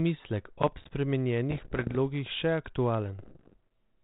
pomislek ob spremenjenih predlogih še aktualen?